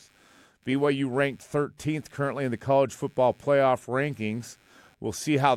BYU ranked 13th currently in the college football playoff rankings. We'll see how